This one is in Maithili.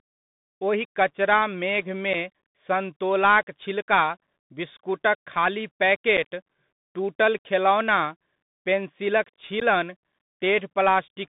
ओहि कचरा मेघमे सन्तोलाक छिलका, बिस्कुटक खाली पैकेट, टूटल खेलौना, पेन्सिलक छीलन, टेढ़प्लास्टिकक